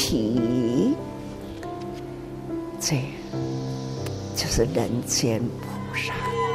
齐，样。就是人间菩萨，